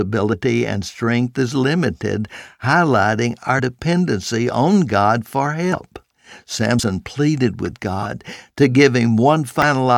flexibility, and strength is limited, highlighting our dependency on God for help. Samson pleaded with God to give him one final